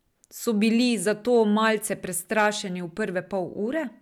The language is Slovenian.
So bili zato malce prestrašeni v prve pol ure?